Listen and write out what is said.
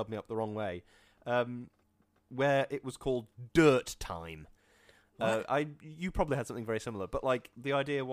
rubbed me up the wrong way, um, where it was called dirt time. Uh, I you probably had something very similar, but like the idea